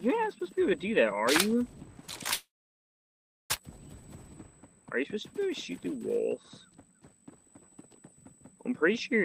You're not supposed to be able to do that, are you? Are you supposed to be able to shoot through walls? I'm pretty sure you're